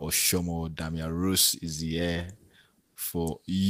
Oshomo Damian Rose is here for